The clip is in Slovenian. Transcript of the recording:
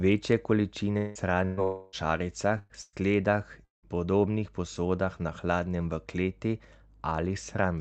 Večje količine shranimo košaricah, skledah podobnih posodah na hladnem v kleti ali shrambi.